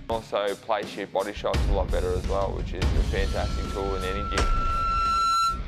Also place your body shots a lot better as well, which is a fantastic tool in any gym.